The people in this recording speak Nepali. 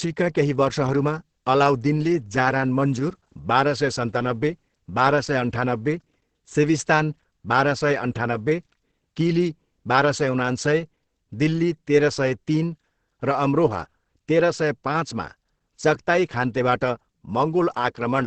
केही वर्षहरूमा, अलाउद्दिनले जारान मन्जुर, बाह्र सय सन्तानब्बे, बाह्र सय अन्ठानब्बे, सिविस्तान, बाह्र सय अन्ठानब्बे, किली, बाह्र सय उनान्सय, दिल्ली, तेह्र सय तिन, र अमरोहा, तेह्र सय पाँचमा चगताई खानतेबाट मङ्गोल आक्रमणलाई